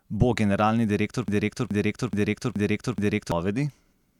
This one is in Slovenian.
Bo generalni direktor odpovedi?